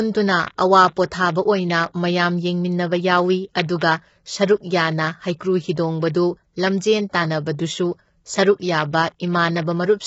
ꯄꯨꯟꯗꯨꯅ ꯑꯋꯥ ꯄꯣꯊꯥꯕ ꯑꯣꯏꯅ ꯃꯌꯥꯝ ꯌꯦꯡꯃꯤꯟꯅꯕ ꯌꯥꯎꯏ ꯑꯗꯨꯒ ꯁꯔꯨꯛ ꯌꯥꯅ ꯍꯩꯀ꯭ꯔꯨ ꯍꯤꯗꯣꯡꯕꯗꯨ ꯂꯝꯖꯦꯟ ꯇꯥꯟꯅꯕꯗꯨꯁꯨ ꯁꯔꯨꯛ ꯌꯥꯕ ꯏꯃꯥꯟꯅꯕ ꯃꯔꯨꯞꯁꯤꯡ